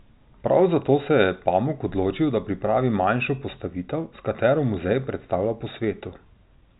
Prav zato se je Pamuk odločil, da pripravi manjšo postavitev, s katero muzej predstavlja po svetu.